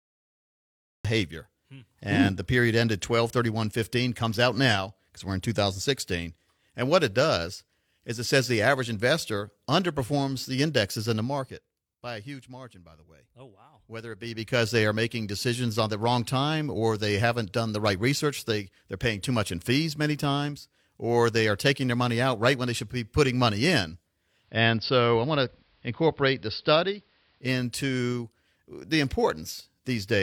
Behavior, hmm. and hmm. the period ended 12/31/15 comes out now because we're in 2016. And what it does is it says the average investor underperforms the indexes in the market by a huge margin, by the way. Oh, wow. Whether it be because they are making decisions on the wrong time or they haven't done the right research, they, they're paying too much in fees many times or they are taking their money out right when they should be putting money in. And so I want to incorporate the study into the importance these